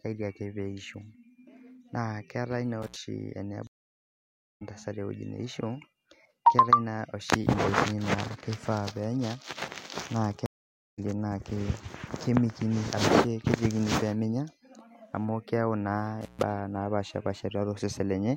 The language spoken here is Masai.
ake peeisho, naa keatae naa oshi nebaya intasati eweji neisho, kelelek naa oshi naa keifaa peenya naa keatae inkule naa kemikini ashu kejokini eminya amu keyau naa imbaa napaash pasha tiatua osesen lenye